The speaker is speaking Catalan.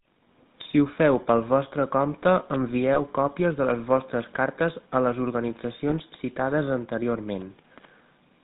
Si ho feu pel vostre compte, envieu còpies de les vostres cartes a les organitzacions citades anteriorment.